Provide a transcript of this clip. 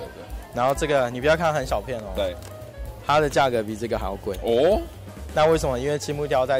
对对。然后这个你不要看很小片哦，对，它的价格比这个还要贵哦。那为什么？因为青木雕在